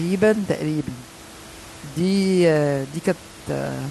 تقريبا تقريبا دي آه، دي كانت آه،